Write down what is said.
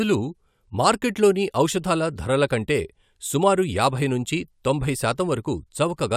మార్కెట్లోని ఔషధాల ధరల కంటే సుమారు యాభై నుంచి తొంభై శాతం వరకు చవకగా